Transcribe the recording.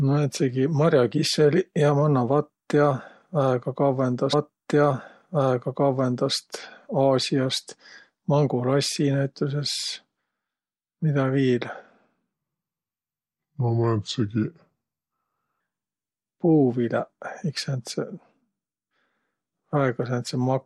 määntsegiq mar'akisseliq ja mannavatt ja väega kavvõndast Aasiast mangolassi näütüses. Midä viil? No määntsegiq puuviläq iks sääntseq, väega sääntseq